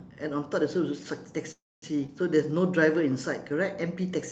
and on top there's also a taxi so there's no driver inside correct empty